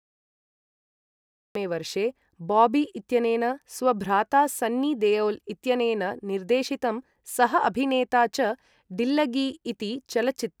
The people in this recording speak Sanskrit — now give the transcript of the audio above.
नवनवत्यधिक तमे वर्षे बॉबी इत्यनेन स्वभ्राता सन्नी देओल इत्यनेन निर्देशितं सह अभिनेता च डिल्लगी इति चलच्चित्रे